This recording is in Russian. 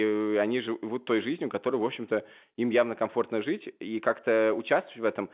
и они живут той жизнью, которую, в общем-то, им явно комфортно жить, и как-то участвовать в этом